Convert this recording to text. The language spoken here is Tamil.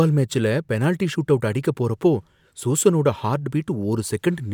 மேட்ச்ல பெனால்டி ஷூட்அவுட் அடிக்கப் போறப்போ சூசனோட ஹார்ட் பீட் ஒரு செகன்ட்